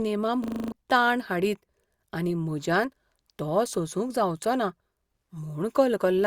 cinema ताण हाडीत आनी म्हज्यान तो सोसूंक जावचोना म्हूण कलकल्लां